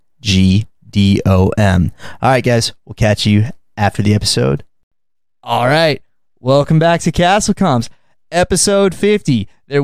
G D O M. All right, guys, we'll catch you after the episode. All right, welcome back to Castle Comms, episode 50. There